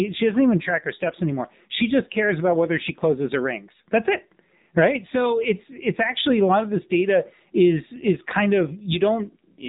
she doesn't even track her steps anymore. She just cares about whether she closes her rings. That's it. Right? So it's it's actually a lot of this data is is kind of you don't